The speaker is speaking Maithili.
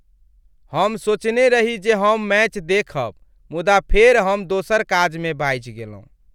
हम सोचने रही जे हम मैच देखब मुदा फेर हम दोसर काजमे बाझि गेलहुँ।